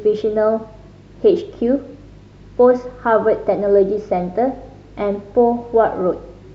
Divisional H Q Post Harvest Technology Centre and Poh Huat Road